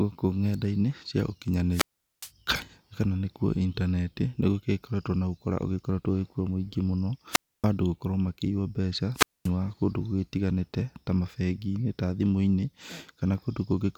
Gũkũ nenda-inĩ cia ũkinyanĩria kana nĩ kuo intaneti nĩgũgĩkoretwo na ũkora ũgĩkoretwo ũrĩ kũo mũingĩ mũno andũ gũkorwo makĩiywo mbeca wa kũndũ gũgĩtiganĩte ta mabengi-inĩ ta thimũ-inĩ kana kũndũ kũngĩ